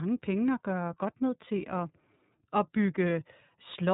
mange penge at gøre godt med til at, at bygge